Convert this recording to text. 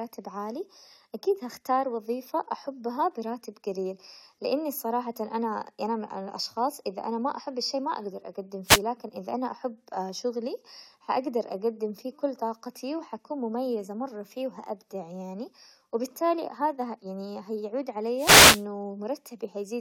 براتب عالي، اكيد هختار وظيفة احبها براتب قليل، لاني صراحة انا من الاشخاص اذا انا ما احب الشي ما اقدر اقدم فيه، لكن اذا انا احب شغلي حاقدر اقدم فيه كل طاقة وحكون مميزة مرة فيه، وهأبدع يعني، وبالتالي هذا يعني هيعود علي انه مرتبي حيزيد